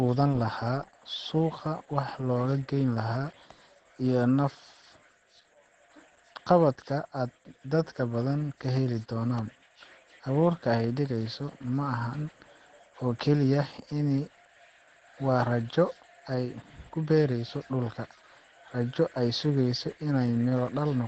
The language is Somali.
quudin lahaa, suuqa wax loogu geyn lahaa, iyo naf qabadka ay dad badan ka heli doonaan. Abuurka ay dhigayso ma aha oo keliya iniin, waa rajo ay ku beerayso dhulka rajo ay sugayso in ay miro dhal